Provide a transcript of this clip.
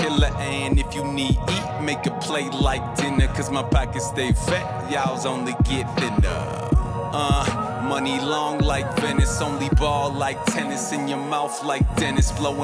Killah. And if you need eat, make a plate like dinner. Cause my pockets stay fat, y'all's only get thinner. Uh. Money long like Venice, only ball like tennis in your mouth like Dennis, blowing